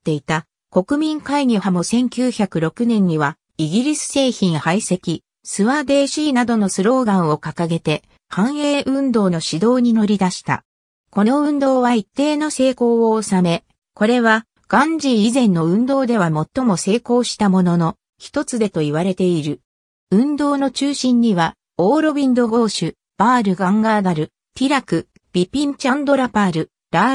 ていた国民会議派も1906年にはイギリス製品排斥、スワデーシーなどのスローガンを掲げて繁栄運動の指導に乗り出した。この運動は一定の成功を収め、これは、ガンジー以前の運動では最も成功したものの、一つでと言われている。運動の中心には、オーロビンド・ゴーシュ、バール・ガンガーダル、ティラク、ビピン・チャンドラパール、ラー